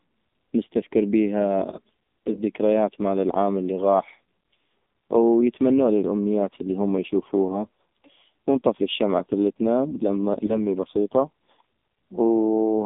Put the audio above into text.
نستذكر بيها الذكريات مال عام الي غاح ، ويتمنولي الامنيات الي همه يشوفها ، وانطفي الشمعة كلتنا بلمي بسيطة، وهو